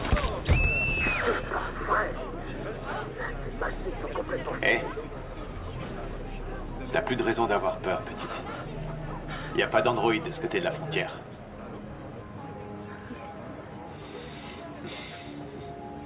plus de raison d'avoir peur, petite. Il n'y a pas d'androïde de ce côté de la frontière.